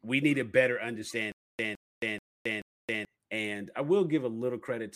we need a better understanding And I will give a little credit